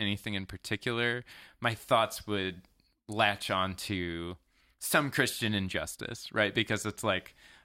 anything in particular, my thoughts would latch onto some Christian injustice, right? Because it's like